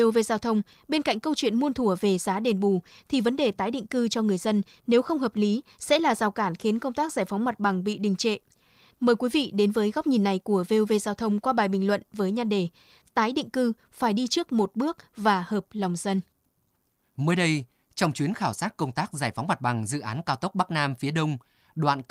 VOV Giao thông, bên cạnh câu chuyện muôn thủa về giá đền bù, thì vấn đề tái định cư cho người dân nếu không hợp lý sẽ là rào cản khiến công tác giải phóng mặt bằng bị đình trệ. Mời quý vị đến với góc nhìn này của VOV Giao thông qua bài bình luận với nhan đề Tái định cư phải đi trước một bước và hợp lòng dân. Mới đây, trong chuyến khảo sát công tác giải phóng mặt bằng dự án cao tốc Bắc Nam phía Đông, đoạn